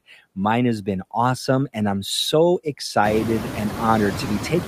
Mine has been awesome, and I'm so excited and honored to be taking